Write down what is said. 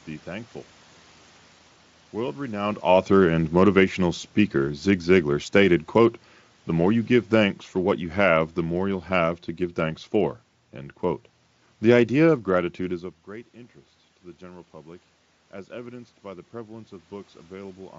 Be thankful. World renowned author and motivational speaker Zig Ziglar stated, quote, The more you give thanks for what you have, the more you'll have to give thanks for. The idea of gratitude is of great interest to the general public, as evidenced by the prevalence of books available